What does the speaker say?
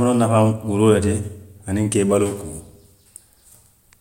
nafaa mu kuuroo le ti, aniŋ ka i baloo kuu